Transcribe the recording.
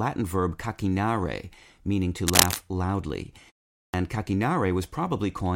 Latin verb cachinnare, meaning to laugh loudly, and cachinnare was probably coined